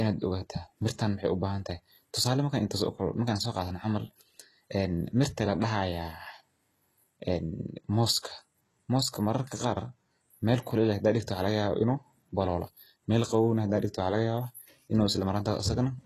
inaad ogaataa mirtaan waxay u baahan tahay. Tusaale markay inta soo kala markay so qaatay camal. Mirte la dhaxaya ee mooska. Mooska mararka qaar meel kuleed da'diik tuhelaya inuu bolola, meel qowweynu da'diik tuhlaya inuu isla maranta asagana